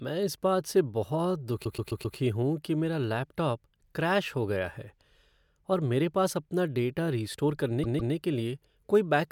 मैं इस बात से बहुत दुखी हूँ कि मेरा लैपटॉप क्रैश हो गया है और मेरे पास अपना डेटा रीस्टोर करने के लिए कोई बैकअप